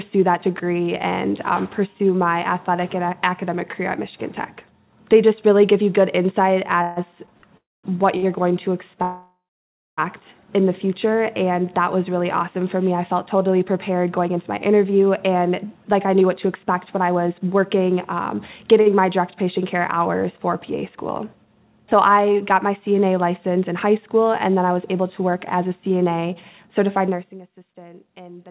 pursue that degree and um, pursue my athletic and academic career at Michigan Tech. They just really give you good insight as what you're going to expect in the future and that was really awesome for me. I felt totally prepared going into my interview and like I knew what to expect when I was working um, getting my direct patient care hours for PA school. So I got my CNA license in high school, and then I was able to work as a CNA, certified nursing assistant, in the